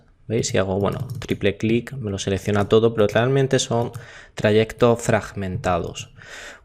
¿Veis? Si hago bueno, triple clic, me lo selecciona todo, pero realmente son trayectos fragmentados.